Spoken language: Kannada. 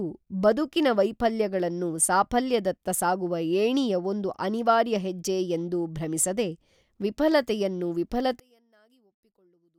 ಬದುಕಿನ ವೈಫ‌ಲ್ಯಗಳನ್ನು ಸಾಫ‌ಲ್ಯದತ್ತ ಸಾಗುವ ಏಣಿಯ ಒಂದು ಅನಿವಾರ್ಯ ಹೆಜ್ಜೆ ಎಂದು ಭ್ರಮಿಸದೆ, ವಿಫ‌ಲತೆಯನ್ನು ವಿಫ‌ಲತೆಯನ್ನಾಗಿ ಒಪ್ಪಿಕೊಳ್ಳುವುದು